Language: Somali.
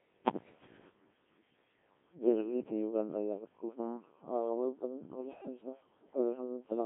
Beeraleyda Uganda ayaa la kulma caqabado badan oo la xiriira cudurrada dalagga